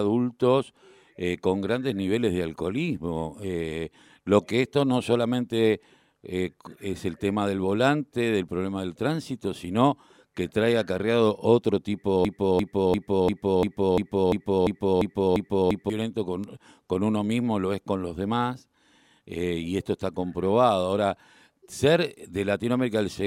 adultos con grandes niveles de alcoholismo. lo que esto no solamente... es el tema del volante, del problema del tránsito, sino que trae acarreado otro tipo violento con, uno mismo lo es con los demás, eh, y esto está comprobado. Ahora, ser de Latinoamérica el